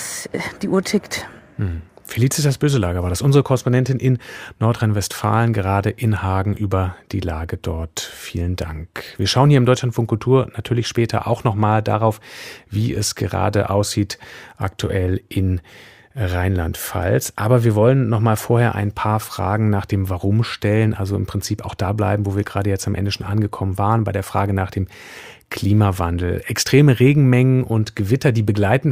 dass äh, die Uhr tickt. Mhm. Felicitas Böselager war das, unsere Korrespondentin in Nordrhein-Westfalen, gerade in Hagen über die Lage dort. Vielen Dank. Wir schauen hier im Deutschlandfunk Kultur natürlich später auch nochmal darauf, wie es gerade aussieht aktuell in Hagen. Rheinland-Pfalz. Aber wir wollen noch mal vorher ein paar Fragen nach dem Warum stellen, also im Prinzip auch da bleiben, wo wir gerade jetzt am Ende schon angekommen waren, bei der Frage nach dem Klimawandel. Extreme Regenmengen und Gewitter, die begleiten